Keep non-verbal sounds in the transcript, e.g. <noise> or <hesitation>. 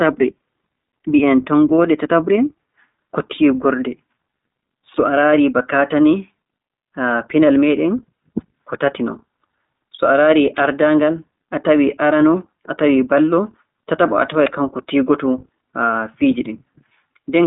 Tataɓre, mbi'en tonngoode tataɓre ko tiigorde. So a raari ba kaatane, <hesitation> pinal meeɗen ko tati non. So a raari ardaangal, a tawii arano, a tawii ballo, a taway tataɓo kanko tiigotoo <hesitation> fiiji ɗin. Nden